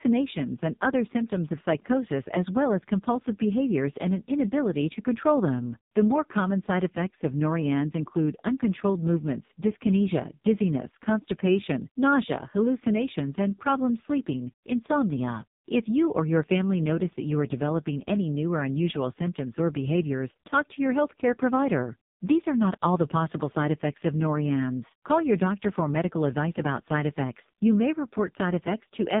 hallucinations, and other symptoms of psychosis, as well as compulsive behaviors and an inability to control them. The more common side effects of Nourianz include uncontrolled movements, dyskinesia, dizziness, constipation, nausea, hallucinations, and problems sleeping, insomnia. If you or your family notice that you are developing any new or unusual symptoms or behaviors, talk to your healthcare provider. These are not all the possible side effects of Nourianz. Call your doctor for medical advice about side effects. You may report side effects to